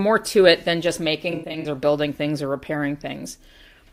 more to it than just making things or building things or repairing things